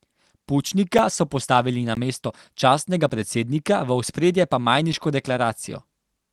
Pučnika so postavili na mesto častnega predsednika, v ospredje pa Majniško deklaracijo.